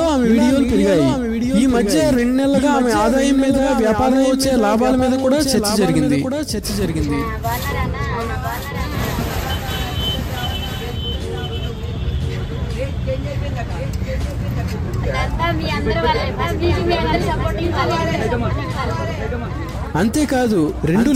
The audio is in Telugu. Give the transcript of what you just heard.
ఇలా మీడియాలో ఆమె వీడియోలు పెరిగాయి ఈ మధ్య రెండు నెలలుగా ఆమె ఆదాయం మీద వ్యాపారంలో వచ్చే లాభాల మీద కూడా చర్చ జరిగింది